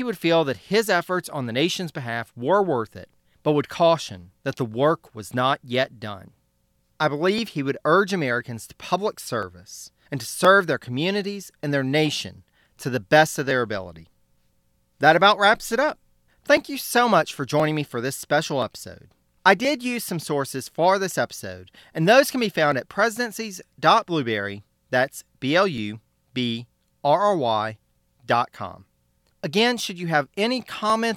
would feel that his efforts on the nation's behalf were worth it, but would caution that the work was not yet done. I believe he would urge Americans to public service and to serve their communities and their nation to the best of their ability. That about wraps it up. Thank you so much for joining me for this special episode. I did use some sources for this episode, and those can be found at presidencies.blubrry, that's B L U B R R Y, dot com. Again, should you have any comments